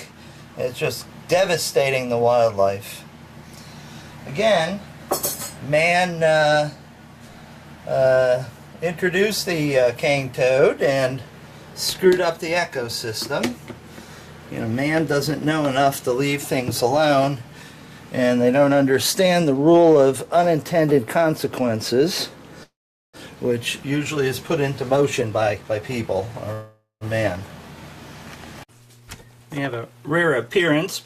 it's just devastating the wildlife again man uh, uh, introduced the uh, cane toad and screwed up the ecosystem. You know, man doesn't know enough to leave things alone and they don't understand the rule of unintended consequences which usually is put into motion by, by people or man. We have a rare appearance